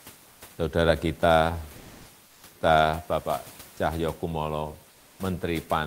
saudara kita, kita Bapak Cahyo Kumolo, Menteri PAN